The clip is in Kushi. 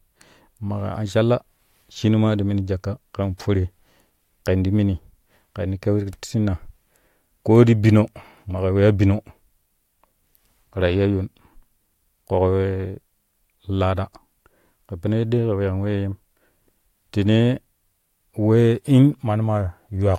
maƙaa an sallah shinu maa to mon zakka kɛn fori kɛn ti mini kɛn ti kyɛutitina koo ti bino maƙa weya bino ke ta iya yuun ƙoƙo wee laaɗa ke peno yeɗɗee kɛ weyaan weyyeyem tenee wee ɗing mano mayuwaƙo